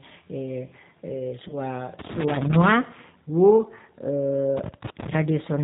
suwanua wu tradisional